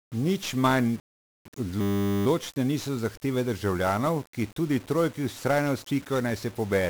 Nič manj odločne niso zahteve državljanov, ki tudi trojki vztrajno vzklikajo, naj se pobere.